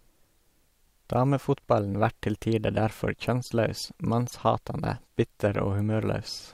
Damefotballen vert til tider derfor kjønnslaus, mannshatande, bitter og humørlaus.